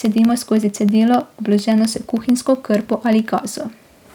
precedimo skozi cedilo, obloženo s kuhinjsko krpo ali gazo.